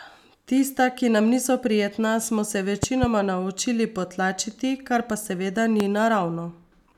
Tista, ki nam niso prijetna, smo se večinoma naučili potlačiti, kar pa seveda ni naravno.